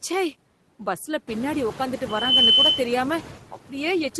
ச்சை, பஸ்ல பின்னாடி உட்காந்துட்டு வராங்கன்னு கூட தெரியாம அப்படியே எச்சு